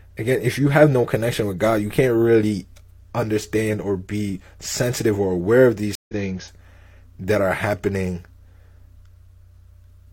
again, if you have no connection with God, you can't really understand or be sensitive or aware of these things that are happening